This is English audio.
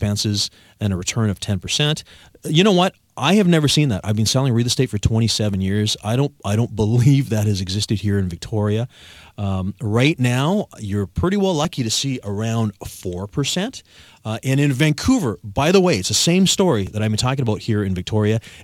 expenses and a return of 10%. You know what? I have never seen that. I've been selling real estate for 27 years. I don't I don't believe that has existed here in Victoria. Um, right now, you're pretty well lucky to see around 4%. Uh, and in Vancouver, by the way, it's the same story that I've been talking about here in Victoria,